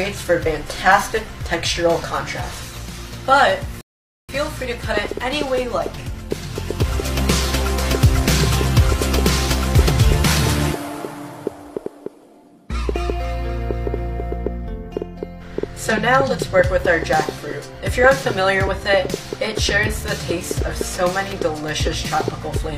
creates for fantastic textural contrast. But feel free to cut it any way you like. So now let's work with our jackfruit. If you're unfamiliar with it, it shares the taste of so many delicious tropical